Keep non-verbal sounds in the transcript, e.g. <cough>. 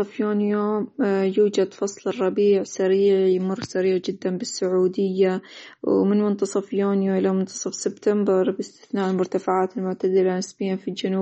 يونيو <hesitation> يوجد فصل الربيع سريع يمر سريع جدًا بالسعودية، ومن منتصف يونيو إلى منتصف سبتمبر بإستثناء المرتفعات المعتدلة نسبيًا في الجنوب